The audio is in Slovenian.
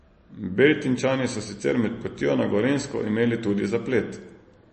Beltinčani so sicer med potjo na Gorenjsko imeli tudi zaplet.